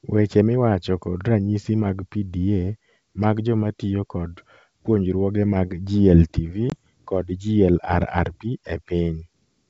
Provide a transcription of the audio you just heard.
Weche miwacho kod ranyisi mag PDA mag joma tiyo kod puonjruoge mag GLTV kod GLRRP e piny